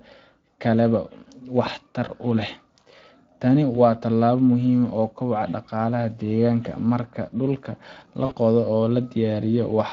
kaleba wax tar u leh. Tani waa tallaabo muhiim u ah koboca dhaqaalaha deegaanka. Marka dhulka la qodo oo la diyaariyo, waxa